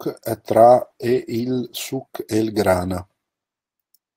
è tra e il Souk El Grana.